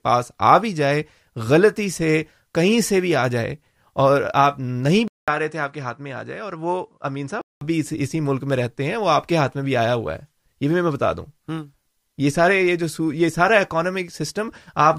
پاس آ بھی جائے غلطی سے کہیں سے بھی آ جائے اور آپ نہیں بھی چاہ رہے تھے آپ کے ہاتھ میں آ جائے اور وہ امین صاحب آپ بھی اسی ملک میں رہتے ہیں وہ آپ کے ہاتھ میں بھی آیا ہوا ہے یہ بھی میں بتا دوں یہ سارے یہ جو سو یہ سارا اکانومک سسٹم آپ